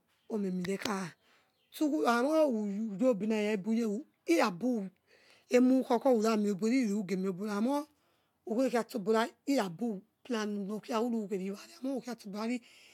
emiemivekhne styku amekungshinaware supegare memireka likabyemur deskovami obora ikinegemioba ramie amo ukheki sobong likpabe pome loukia ikury keriwari amie ukhisopors ari